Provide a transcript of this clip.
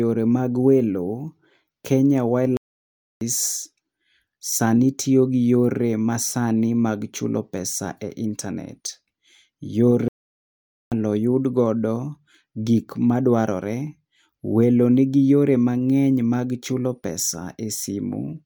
yore mag welo Kenya wildlife service sani tiyo gi yore mag chulo pesa e intanet. Yore inyalo yud godo gik ma dwarore. Welo ni gi yore mang'eny mag chulo pesa e simo